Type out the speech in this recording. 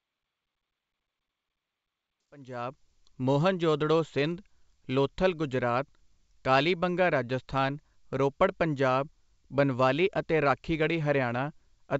ਸ਼ਹਿਰ ਸਨ ਹੜੱਪਾ ਪੱਛਮੀ ਪੰਜਾਬ ਮੋਹਨਜੋਦੜੋ ਸਿੰਧ ਲੋਥਲ ਗੁਜਰਾਤ ਕਾਲੀਬੰਗਾ ਰਾਜਸਥਾਨ ਰੋਪੜ ਪੰਜਾਬ ਬਨਵਾਲੀ ਅਤੇ ਰਾਖੀਗੜ੍ਹੀ ਹਰਿਆਣਾ